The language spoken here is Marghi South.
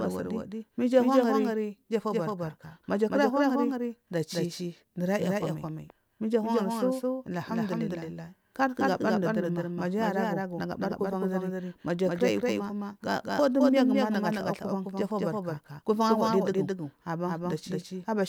suri wadi ma iju ahungu iju apuhanka naja kira anang dadu su ayi komai ma iju anaguri su. Alhandullahi har gu abari mdu duri ma maja ani aragu har ga abari kuvan durima maja kiva ayi kuma ko du miyu gu nagu athawa kulan iju afubarka kuban angulugu